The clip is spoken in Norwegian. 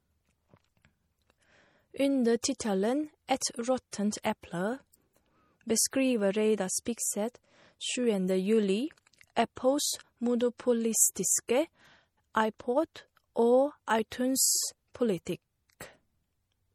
Under tittelen «Et råttent eple» beskriver Reidar Spigseth 7. juli Apples monopolistiske iPod- og iTunes-politikk.